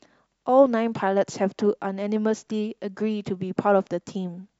all nine pilots have to unanimously agree to be part of the team